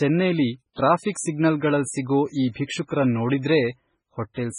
ಚೆನ್ನೈಲಿ traffic ಸಿಗ್ನಲ್ಗಳಲ್ ಸಿಗೋ ಈ ಭಿಕ್ಷುಕ್ರನ್ ನೋಡಿದ್ರೇ ಹೊಟ್ಟೆಲ್